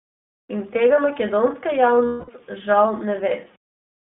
In tega makedonska javnost žal ne ve.